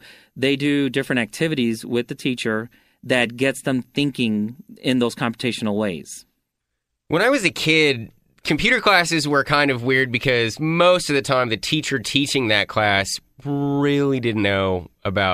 they do different activities with the teacher that gets them thinking in those computational ways. When I was a kid, computer classes were kind of weird because most of the time the teacher teaching that class really didn't know about